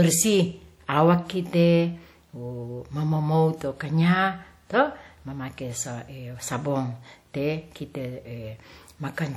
mabersih awak kite mo-mo-moutu kenya to momake sabong te kite e makan